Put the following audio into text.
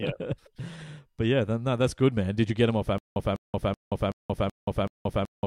yeah, but yeah, then, no, that's good, man. Did you get them off